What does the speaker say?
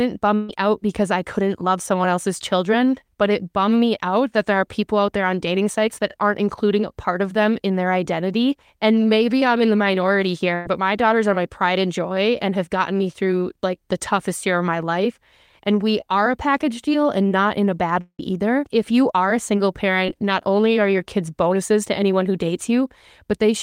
didn't bum me out because I couldn't love someone else's children, but it bummed me out that there are people out there on dating sites that aren't including a part of them in their identity. And maybe I'm in the minority here, but my daughters are my pride and joy and have gotten me through like the toughest year of my life. And we are a package deal and not in a bad either. If you are a single parent, not only are your kids bonuses to anyone who dates you, but they should